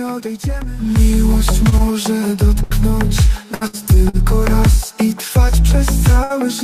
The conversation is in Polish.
odejdziemy Miłość może dotknąć nas tylko raz I trwać przez całe